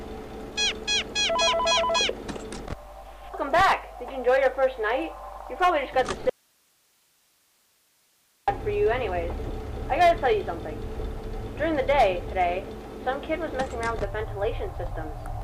Anyways, I gotta tell you something. During the day, today, some kid was messing around with the ventilation systems,